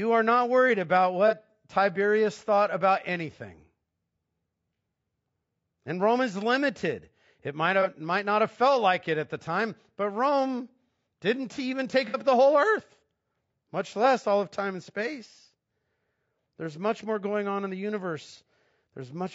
are not worried about what Tiberius thought about anything. And Rome is limited. It might, have, uh, might not have felt like it at the time, but Rome didn't even take up the whole earth, much less all of time and space. There's much more going on in the universe there's much